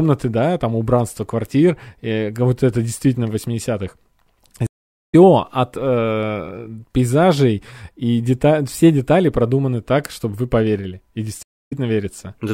комнаты, да, там убранство квартир, э, как будто это действительно 80-х. все от э, пейзажей и дета все детали продуманы так, чтобы вы поверили. И действительно верится. Да,